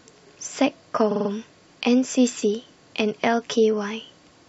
Seccom N C C and L K Y